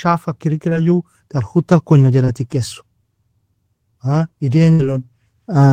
shafeak irikireda ju tar houtal kognga jelyatikeso, ideanelon